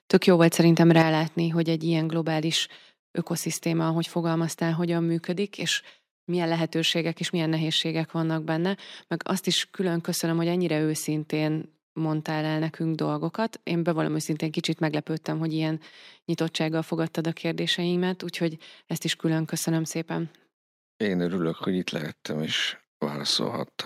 Tök jó volt szerintem rálátni, hogy egy ilyen globális ökoszisztéma, ahogy fogalmaztál, hogyan működik, és milyen lehetőségek és milyen nehézségek vannak benne, meg azt is külön köszönöm, hogy ennyire őszintén mondtál el nekünk dolgokat. Én bevallom őszintén kicsit meglepődtem, hogy ilyen nyitottsággal fogadtad a kérdéseimet, úgyhogy ezt is külön köszönöm szépen. Én örülök, hogy itt lehettem és válaszolhattam.